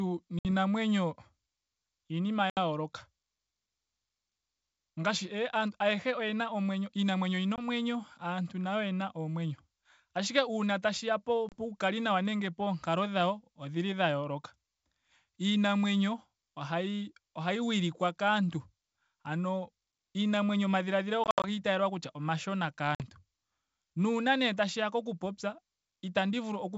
niinamwenyo iinima yooloka. Ayehe oyena omwenyo. inamwenyo oyina omwenyo. aantu nayo oyena oomwenyo. Ashike ngele tashiya ku- kuukalinawa nenge koonkalo dhawo odhili dha yooloka. iinamwenyo ohayi wilikwa kaantu. Ano iinamwenyo omadhiladhilo gawo ogiitalwa kutya omashona kaantu. Naashi nee tashiya koku popya. itandi vulu oku